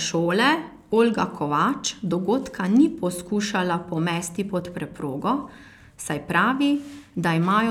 šole Olga Kovač dogodka ni poskušala pomesti pod preprogo, saj pravi, da imajo